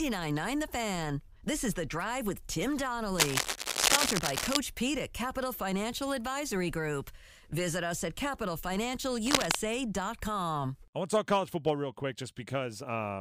99.9 The Fan. This is The Drive with Tim Donnelly, sponsored by Coach Pete at Capital Financial Advisory Group. Visit us at capitalfinancialusa.com. I want to talk college football real quick just because uh,